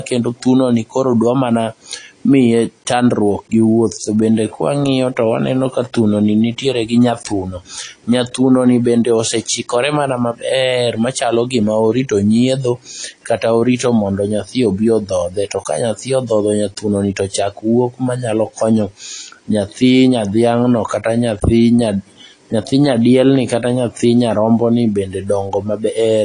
makendo thunoni koro dwa mana miye chandruok gi wuoth. To bende kwang'iyo to waneno ka thunoni nitiere gi nyathuno. Nyathunoni bende osechikore mana maber machalo gima orito nyiedho kata orito mondo nyathi obi odhodhe to ka nyathi odhodho nyathunoni to chak wuok manyalo konyo nyathi nyadhiang'no kata yathi nyadielni kata nyathi nyaromboni bende dongo maber